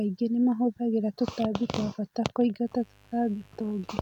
kaingĩ nĩ mahũthagĩra tũtambi twabata kũingata tũtambi tũngĩ.